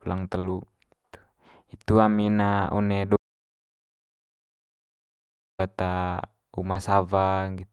wulang telu hitu itu. Hitu ami'n one duat uma sawa